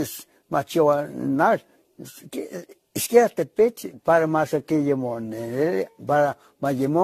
moxiuan atl, si, siquiera tepitzen para mas quiera moyamaninia para mayumunqui